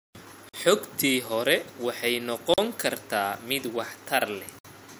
Xogtii hore waxay noqon kartaa mid waxtar leh.